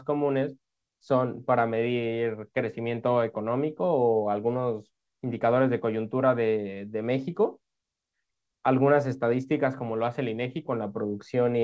comunes son para medir crecimiento económico o algunos indicadores de coyuntura de, de México, algunas estadísticas como lo hace el INEGI con la producción y,